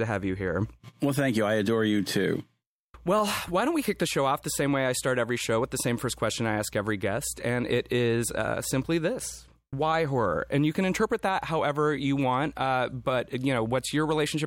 to have you here. Well, thank you. I adore you too. Well, why don't we kick the show off the same way I start every show with the same first question I ask every guest? And it is uh, simply this why horror? And you can interpret that however you want. Uh, but, you know, what's your relationship